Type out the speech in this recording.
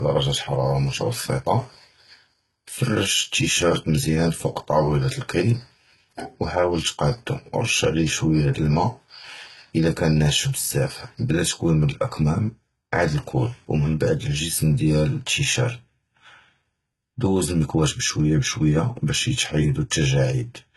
דַּרַגַת חַרַארָה מְתַווּסְטָה, פַּרְשׁ אֶל-טִישִׁירְט מְזִיּאַנָאן עַל טַאוּלַת אֶל-קִי, וְחַאוַּל תְּקַדּוּ, וְרַשׁ עָלֵיהּ שׁוּיָּא דַּל-מַא, אִלָּא קָאן נָאשֶׁף בְּזַבַּא, בְּדָּא בְּקִי אֶל-אַכְּמָאמ, עֲד אֶל-כּוּל, וּמִנְּבַּעְד אֶל-גְּסְמּ דִיָּאל אֶל-טִישִׁירְט, דּוּז אֶל-מִקְוָה בְּשׁוּיָּא בְּשׁוּיָּא, בְּשׁ מִתְחִידוּ אֶל-תְּגַ'אעִיד,